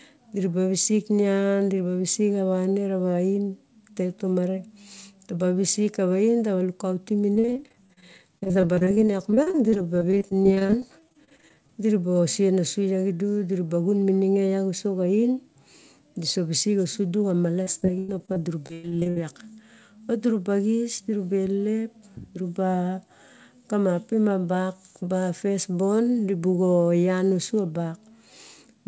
Dinobo visik nian diraba visik avaine rewa. An, tet tamare, tabai visik kava lukautim netaba raxin iak miang, diraba vet nian, diraba ongisen asu lak idu, diraba xun mininge lak iso xa oin disa isik osu du uso xa malas taxin opa dura ba elelep iak. O dura ba xis dura ba elelep dura boxis, duraba elelep, duraba kamapim a bak pes born, dibu xo ian osu a bak.